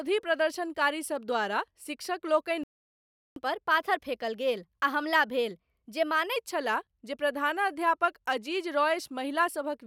प्रदर्शनकारी सब द्वारा शिक्षकलोकनि पर पाथर फेकल गेल आ हमला भेल जे मानैत छलाह जे प्रधानाध्यापक अजीज रॉयेश महिलासभक